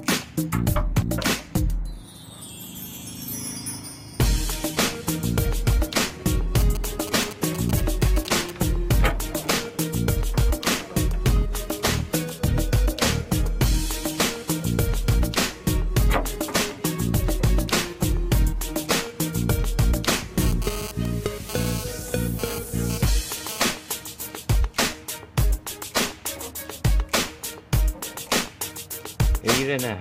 a year and a